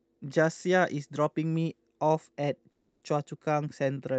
Jasiah is dropping me off at Choa Chu Kang Central